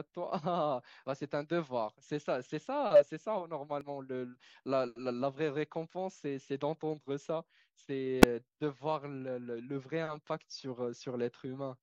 toi. Ah, bah, c'est un devoir. C'est ça, c'est ça, c'est ça, normalement. Le, la, la, la vraie récompense, c'est, c'est d'entendre ça. C'est euh, de voir le, le, le vrai impact sur, euh, sur l'être humain.